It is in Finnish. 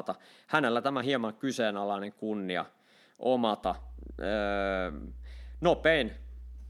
Hänellä tämä hieman kyseenalainen kunnia omata öö, nopein